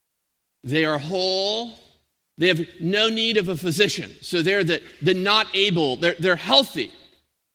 they are whole, they have no need of a physician. So they're the, the not able, they're, they're healthy,